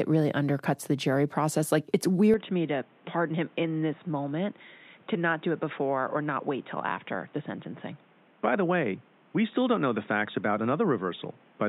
it really undercuts the jury process. Like, it's weird to me to pardon him in this moment, to not do it before or not wait till after the sentencing. By the way, we still don't know the facts about another reversal by